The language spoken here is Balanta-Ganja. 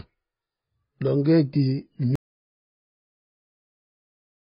dong wee gí haji